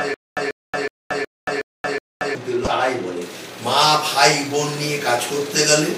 বাজে প্রকৃতির তারাই বলে মা ভাই বোন নিয়ে কাজ করতে গেলে